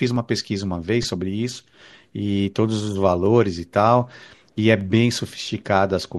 fiz uma pesquisa uma vez sobre isso e todos os valores e tal. E é bem sofisticado as